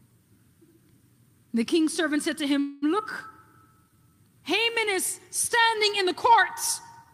The king's servant said to him, Look, Haman is standing in the court.